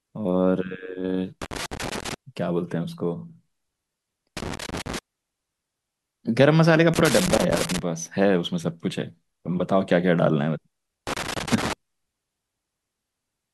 और अ, क्या बोलते हैं उसको गरम मसाले का पूरा डब्बा है यार अपने पास है उसमें सब कुछ है तुम बताओ क्या क्या डालना है